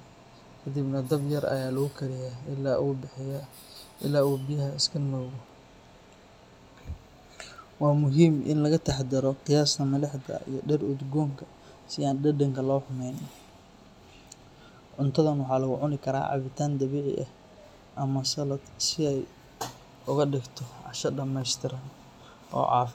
kadibna dab yar ayaa lagu kariyaa ilaa uu biyaha iska nuugo. Waa muhiim in laga taxadaro qiyaasta milixda iyo dhir udgoonka si aan dhadhanka loo xumeyn. Cuntadan waxaa lagu cuni karaa cabitaan dabiici ah ama salad si ay uga dhigto casho dhameystiran oo caafimaad